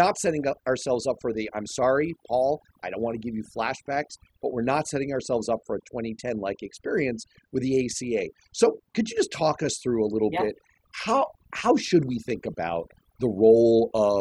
not setting up ourselves up for the i'm sorry paul i don't want to give you flashbacks but we're not setting ourselves up for a 2010 like experience with the aca so could you just talk us through a little yeah. bit how how should we think about the role of